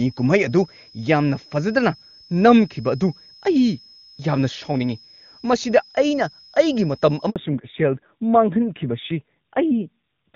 ꯀꯨꯝꯍꯩ ꯑꯗꯨ ꯌꯥꯝꯅ ꯐꯖꯗꯅ ꯅꯝꯈꯤꯕ ꯑꯗꯨ ꯑꯩ ꯌꯥꯝꯅ ꯁꯥꯎꯅꯤꯡꯉꯤ꯫ ꯃꯁꯤꯗ ꯑꯩꯅ ꯑꯩꯒꯤ ꯃꯇꯝ ꯑꯃꯁꯨꯡ ꯁꯦꯜ ꯃꯥꯡꯍꯟꯈꯤꯕꯁꯤ ꯑꯩ